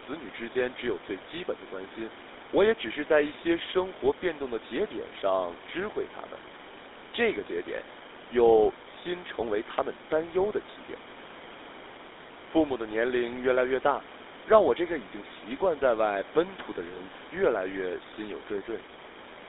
子女之间只有最基本的关心，我也只是在一些生活变动的节点上知会他们。这个节点，又新成为他们担忧的起点。父母的年龄越来越大，让我这个已经习惯在外奔突的人越来越心有惴惴。